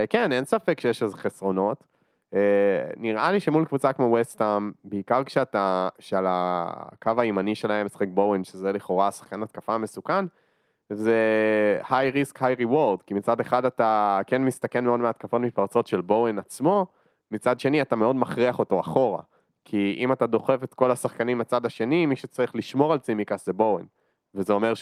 כן, אין ספק שיש איזה חסרונות. אה, נראה לי שמול קבוצה כמו וסטאם, בעיקר כשאתה, שעל הקו הימני שלהם משחק בואוין, שזה לכאורה שחקן התקפה מסוכן, זה היי ריסק, היי ריוורד, כי מצד אחד אתה כן מסתכן מאוד מהתקפות מתפרצות של בואוין עצמו, מצד שני אתה מאוד מכריח אותו אחורה. כי אם אתה דוחף את כל השחקנים מצד השני, מי שצריך לשמור על צימקס זה בורן. וזה אומר